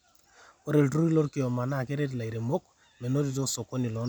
ore iltururri lolkioma naa keret ilairemok menotito osokoni